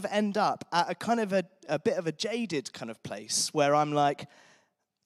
of end up at a kind of a, a bit of a jaded kind of place where I'm like,